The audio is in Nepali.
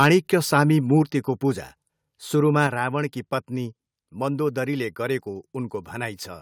माणिक्यसामी मूर्तिको पूजा सुरुमा रावणकी पत्नी मन्दोदरीले गरेको उनको भनाइ छ।